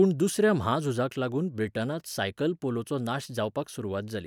पूण दुसऱ्या म्हाझुजाक लागून ब्रिटनांत सायकल पोलोचो नाश जावपाक सुरवात जाली.